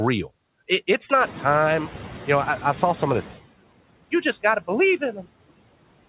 real. It, it's not time. You know, I, I saw some of this. You just got to believe in them.